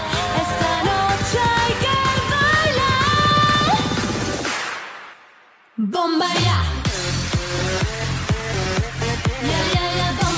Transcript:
Bomba ya.